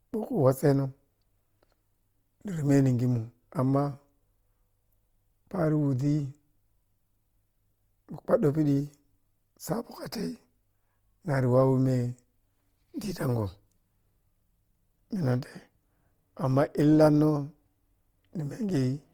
ɓokhu waseno amma paroh wuʒi ɗu khadɗo piɗi sa khu khatai nari wawime didango minantai amma illano ni menghi